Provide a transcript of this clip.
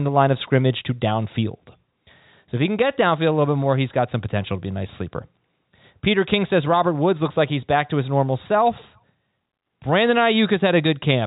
the line of scrimmage to downfield. So if he can get downfield a little bit more, he's got some potential to be a nice sleeper. Peter King says Robert Woods looks like he's back to his normal self. Brandon Aiyuk has had a good camp.